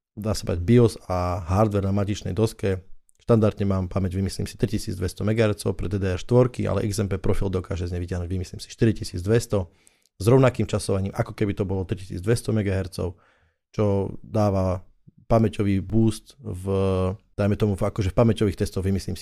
dá sa povedať BIOS a hardware na matičnej doske Štandardne mám pamäť, vymyslím si 3200 MHz pre DDR4, ale XMP profil dokáže z nej vyťahnuť, vymyslím si 4200 s rovnakým časovaním, ako keby to bolo 3200 MHz, čo dáva pamäťový boost v, dajme tomu, akože v pamäťových testoch vymyslím